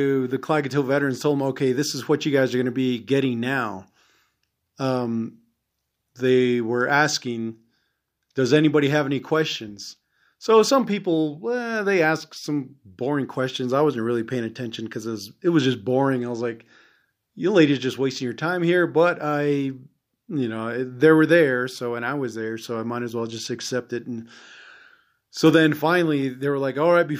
to the Klagetoh veterans, told them, okay, this is what you guys are going to be getting now. Um, they were asking, does anybody have any questions? So some people, well, they ask some boring questions. I wasn't really paying attention because it, it was, just boring. I was like, you ladies just wasting your time here. But I, you know, eh, they were there. So, and I was there. So I might as well just accept it. And so then finally they were like, all right,